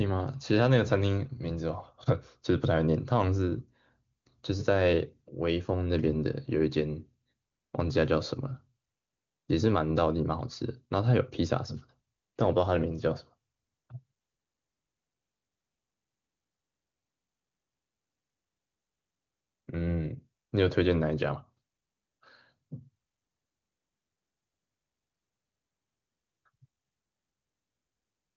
厅吗？其实它那个餐厅名字哦，就是不太会念，它好像是就是在微风那边的有一间，忘记它叫什么了，也是蛮道地蛮好吃的。然后它有披萨什么的，但我不知道它的名字叫什么。嗯，你有推荐哪一家吗？